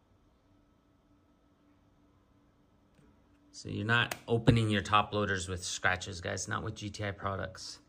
So you're not opening your top loaders with scratches, guys, not with GTI products.